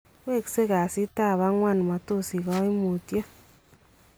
Weksei kasitab agwan , matosich kaimutyeet